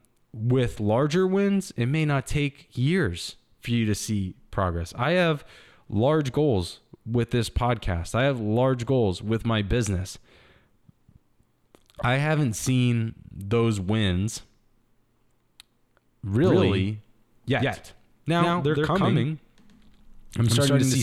with larger wins, it may not take years for you to see progress. I have large goals with this podcast, I have large goals with my business. I haven't seen those wins really yet. Now they're coming. I'm starting to see